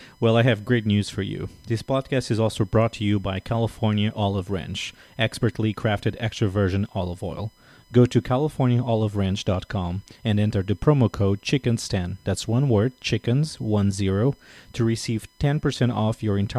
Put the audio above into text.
Well, I have great news for you. This podcast is also brought to you by California Olive Ranch, expertly crafted extra virgin olive oil. Go to californiaoliveranch.com and enter the promo code CHICKENS10, that's one word, CHICKENS10, to receive 10% off your entire